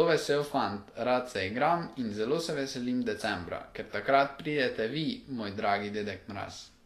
vesel fant, rad se igram in zelo se veselim decembra, ker takrat pridete vi moj dragi dedek Mraz ...